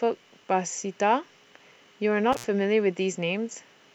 Batisah YOU Are not familiar with These Names